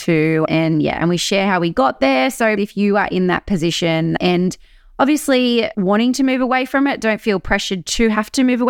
to. And yeah, and we share how we got there. So if you are in that position and obviously wanting to move away from it, don't feel pressured to have to move away